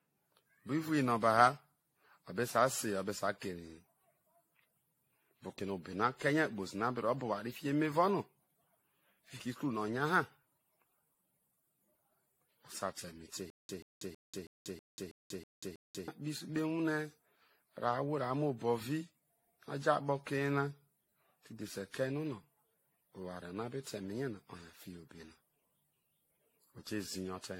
bi vuho inomaha o̱ besai sehe o̱be saikere boo obe no̱ a ke̱ rie kpozi no a be̱ ro bo owure fiho emevo no fiki tsukulu ho̱ o̱ nya ha o̱, sai ta eme tei a kpoho isukulu no a kpoho ewuhre roho ahwo roho amo bovi no̱ a jo akpo okeyena te dhese kei no no̱ oware no̱ a be ta eme rie ma oye afiho obei na ote ahe o̱te̱ nyai